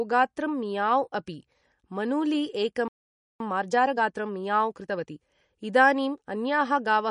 गोगात्रं 'मियाव्ँ' अपि। मनूली एकं मार्जारगात्रं 'मियाव्ँ' कृतवती। इदानीं अन्याः गावः